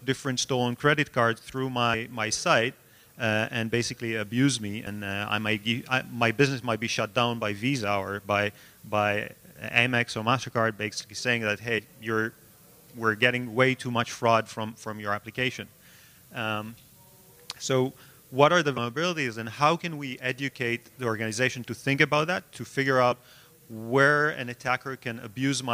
different stolen credit cards through my, my site uh, and basically abuse me, and uh, I might I, my business might be shut down by Visa or by by Amex or Mastercard, basically saying that hey, you're we're getting way too much fraud from from your application. Um, so, what are the vulnerabilities, and how can we educate the organization to think about that, to figure out where an attacker can abuse